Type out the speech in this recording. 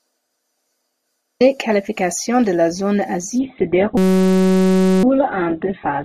Les qualifications de la zone Asie se déroulent en deux phases.